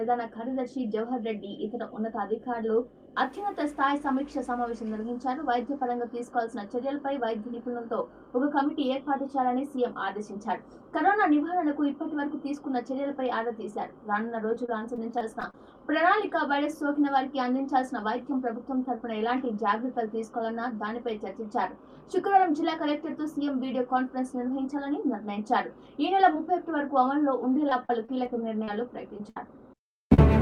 ప్రధాన కార్యదర్శి జవహర్ రెడ్డి ఇతర ఉన్నతాధికారులు అత్యున్నత స్థాయి సమీక్ష సమావేశం నిర్వహించారు వైద్య పరంగా తీసుకోవాల్సిన చర్యలపై వైద్య నిపుణులతో ఒక కమిటీ ఏర్పాటు చేయాలని సీఎం ఆదేశించారు కరోనా నివారణకు ఇప్పటి వరకు తీసుకున్న చర్యలపై ఆరా తీశారు రానున్న రోజుల్లో అనుసరించాల్సిన ప్రణాళిక వైరస్ సోకిన వారికి అందించాల్సిన వైద్యం ప్రభుత్వం తరపున ఎలాంటి జాగ్రత్తలు తీసుకోవాలన్నా దానిపై చర్చించారు శుక్రవారం జిల్లా కలెక్టర్తో సీఎం వీడియో కాన్ఫరెన్స్ నిర్వహించాలని నిర్ణయించారు ఈ నెల ముప్పై ఒకటి వరకు అమలులో ఉండేలా పలు కీలక నిర్ణయాలు ప్రకటించారు